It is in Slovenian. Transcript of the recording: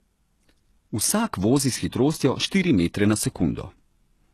Vsak vozi s hitrostjo štiri metre na sekundo.